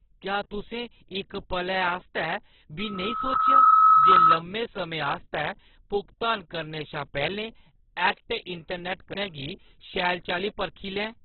क्या तुसें इक पलै आस्तै बी नेईं सोचेआ जे लम्मे समें आस्तै भुगतान करने शा पैह्‌लें ऐक्ट इंटरनैट्ट कनेैक्शनै गी शैल चाल्ली परखी लैं ?